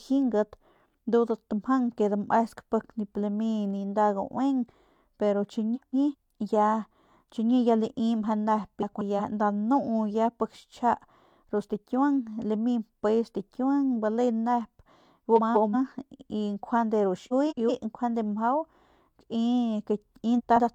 jingat ndudat mjang ke damesk nip lami ni nda gaueng pero chiñi chiñi ya lami meje nep ya kueje nda nuu pik chja ru stakiung lame mpe stakiuang bale nep bu ama njuande ru xiiuy njuande mjau kai nda